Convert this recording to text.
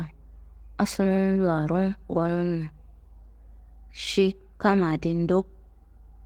asunun larun gonun. Ši kammadi ndu,